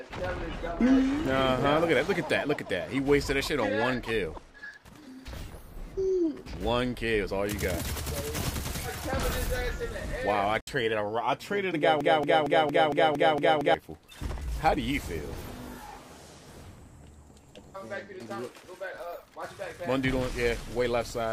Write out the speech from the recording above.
look at that, look at that, look at that. He wasted that shit on one kill one kill is all you got. Wow, I traded a I traded a guy with rifle. How do you feel? One dude on, yeah, way left side,